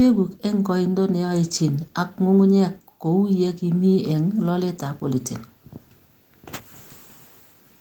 kesweguk eng' koindo ne aechin ak ng'ung'unyek ko uu ye ki mi eng' loletap politin